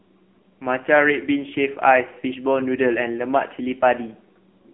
Matcha Red Bean Shaved Ice Fishball Noodle and Lemak Cili Padi